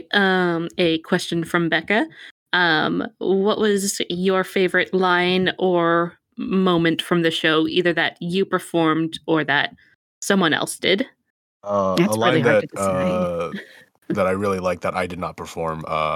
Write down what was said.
Um, a question from Becca. Um, what was your favorite line or moment from the show, either that you performed or that someone else did? Uh, That's a line really that, hard to decide. Uh, that I really like that I did not perform. Uh,